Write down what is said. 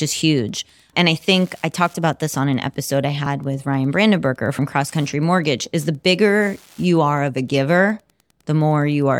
is huge. And I think I talked about this on an episode I had with Ryan Brandenberger from Cross Country Mortgage is the bigger you are of a giver, the more you are